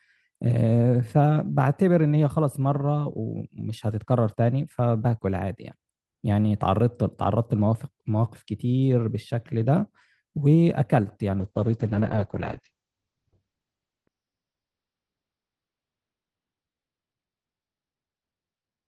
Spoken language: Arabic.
آه، فبعتبر ان هي خلاص مره ومش هتتكرر تاني فباكل عادي يعني يعني تعرضت تعرضت لمواقف مواقف كتير بالشكل ده واكلت يعني اضطريت ان انا اكل عادي